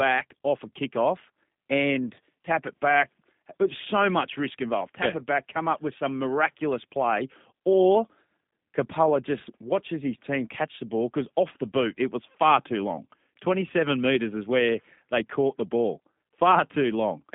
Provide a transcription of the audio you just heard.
back off a kickoff and tap it back. It's so much risk involved. Tap yeah. it back, come up with some miraculous play, or Kapoa just watches his team catch the ball because off the boot, it was far too long. 27 metres is where they caught the ball far too long.